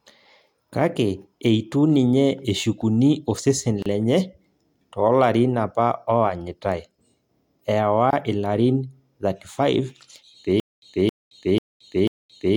kake eitu ninye eshukuni osesen lenye tolarin apa oanyitae , ewa ilarin 35 peelo